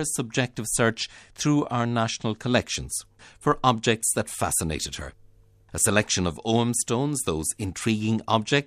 subjective search through our national collections for objects that fascinated her a selection of Ogham stones, those intriguing objects